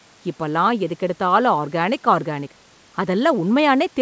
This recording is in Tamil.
இப்பல்லாம் எதுக்கு எடுத்தாலும் ஆர்கானிக் ஆர்கானிக்? அதெல்லாம் உண்மையானே